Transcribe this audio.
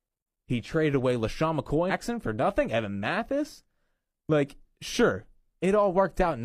He traded away LeSean McCoy Jackson for nothing, Evan Mathis. Like, sure, it all worked out